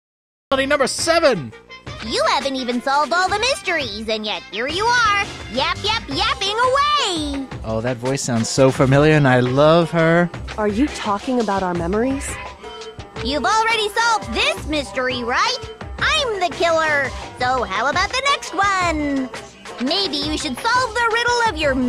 in personality number seven. You haven't even solved all the mysteries, and yet here you are, yap, yap, yapping away. Oh, that voice sounds so familiar, and I love her. Are you talking about our memories? You've already solved this mystery, right? I'm the killer. So, how about the next one? Maybe you should solve the riddle of your